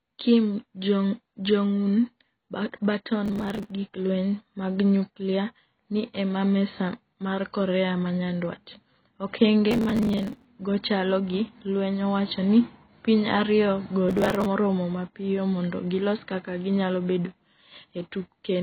Kim Jong-un: Baton mar gik lweny mag nyuklia ni e mesa mara Korea ma Nyanduat: Okenge manyien go chalo gi lweny Owacho ni piny ariyo go dwaro romo mapiyo mondo gilos kaka ginyalo bedo e tuke